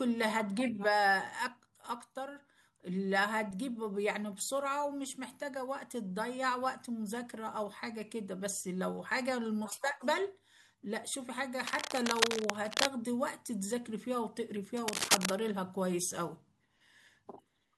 اللي هتجيب أك أكتر اللي هتجيب يعني بسرعة ومش محتاجة وقت تضيع وقت مذاكرة أو حاجة كده بس لو حاجة للمستقبل لا شوفي حاجة حتى لو هتاخدي وقت تذاكري فيها وتقري فيها وتحضري لها كويس قوي